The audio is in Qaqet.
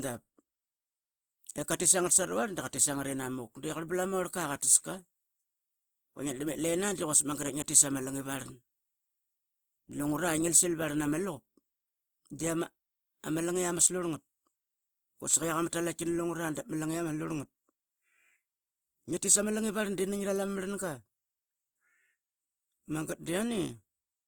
Dap i qatit sangat saruvarl da qa tdan sangat ina muk de blama orlka qats ka que ngi atdram ip lina de qurli ngi atit sama langi vrlan. Lungura i ngi sil varlan ama laqup, de ama langia ama slurlngat ngiatit sama langi vrlan de nani ngi ralama mrlanga magat da i yani.